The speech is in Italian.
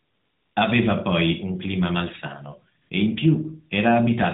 Aveva poi un clima malsano e in più era abitata